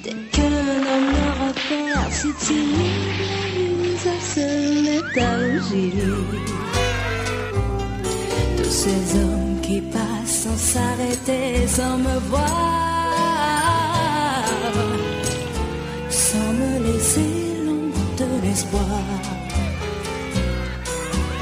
dès qu'un homme le repère, si timide la se à Tous ces hommes qui passent sans s'arrêter, sans me voir.